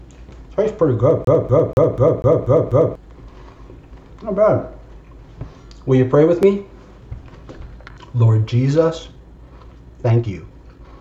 tastes pretty good. Not bad. Will you pray with me? Lord Jesus, thank you